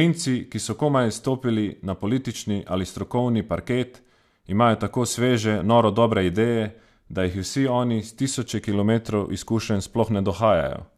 Novinci, ki so komaj stopili na politični ali strokovni parket, imajo tako sveže, noro dobre ideje, da jih vsi oni s tisoče kilometrov izkušenj sploh ne dohajajo!